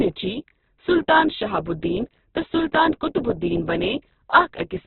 نیچوۍ، سلطان شہاب الدین تہٕ سلطان قطب الدین بنے اکھ أکِس